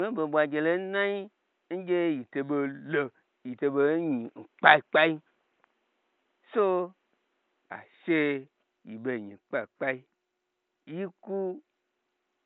Mii ɓo ɓwa gyelo n nai ngye yito bolo yi to ɓei nyi n kpai kpai so ashe yi ɓei nyi n kpai kpai yi kwu